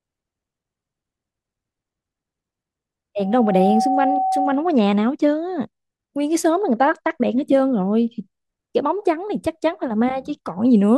Đèn đâu mà đèn, xung quanh xung quanh không có nhà nào hết trơn á. Nguyên cái xóm là người ta tắt đèn hết trơn rồi. Thì cái bóng trắng này chắc chắn phải là ma chứ còn gì nữa.